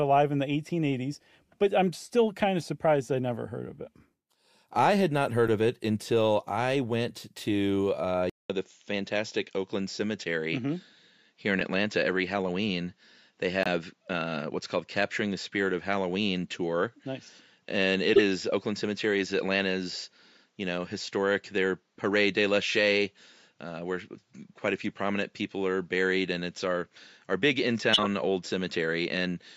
alive in the 1880s, but I'm still kind of surprised I never heard of it. I had not heard of it until I went to, uh, you know, the fantastic Oakland Cemetery mm-hmm. here in Atlanta every Halloween. They have uh, what's called Capturing the Spirit of Halloween tour. Nice. And it is Oakland Cemetery is Atlanta's, you know, historic, their Père de la Chaise uh, where quite a few prominent people are buried, and it's our our big in town old cemetery. And